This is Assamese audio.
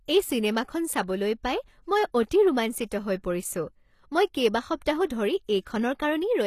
এই চিনেমাখন চাবলৈ পাই মই অতি ৰোমাঞ্চিত হৈ পৰিছোঁ! মই কেইবাসপ্তাহো ধৰি এইখনৰ কাৰণেই